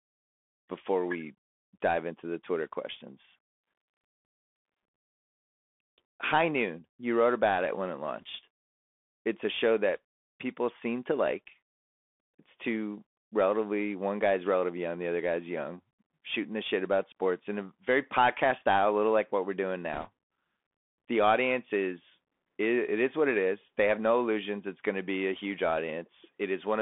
before we dive into the Twitter questions. High Noon, you wrote about it when it launched. It's a show that people seem to like. It's two relatively, one guy's relatively young, the other guy's young, shooting the shit about sports in a very podcast style, a little like what we're doing now. The audience is it, it is what it is. They have no illusions. It's going to be a huge audience. It is one